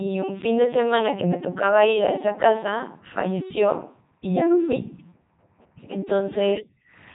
Y un fin de semana que me tocaba ir a esa casa, falleció y ya no fui. Entonces,